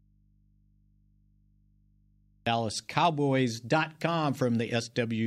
DallasCowboys.com from the